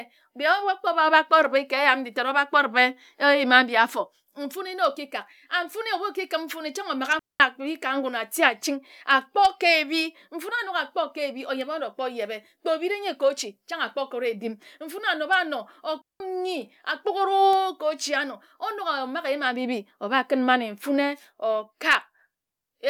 wae okpor ba obakpor ribe ke eyam njitad obakpor ribe eyim abi afor mfuni nor okikak mfuni ebu okikim mfuni chang omaya akumi ka ngua ati aching akpor ke ebi mfuni anok akpor ke ebi ojeb orokpor ojebe kpe obiri nyine ko ochi chang akpor kod edim mfuni anoba anor okim nyi akpuru ko ochi anor anok oma ge abibi oba kun man mfuni okak